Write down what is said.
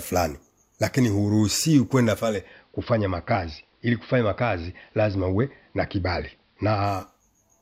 fulani, lakini huruhusiwi kwenda pale kufanya makazi. Ili kufanya makazi lazima uwe na kibali, na